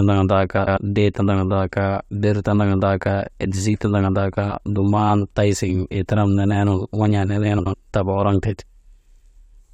tandaŋandaa kaa, dee tandaŋandaa kaa, ber tandaŋandaa kaa edisii tandaŋandaa kaa, dumman tay siŋen itaram nenee nun ŋan̰aa nenee nun dabaworoŋtee ti,